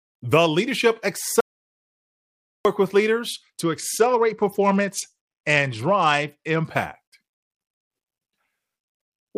the Leadership Accelerator. work with leaders to accelerate performance and drive impact.